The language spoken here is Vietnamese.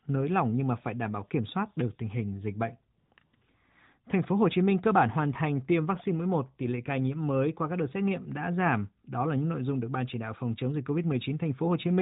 nới lỏng nhưng mà phải đảm bảo kiểm soát được tình hình dịch bệnh. Thành phố Hồ Chí Minh cơ bản hoàn thành tiêm vaccine mũi 1, tỷ lệ ca nhiễm mới qua các đợt xét nghiệm đã giảm. Đó là những nội dung được Ban chỉ đạo phòng chống dịch COVID-19 thành phố Hồ Chí Minh